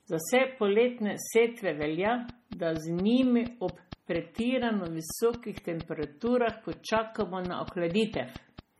Za vse poletne setve velja, da z njimi ob pretirano visokih temperaturah počakamo na ohladitev.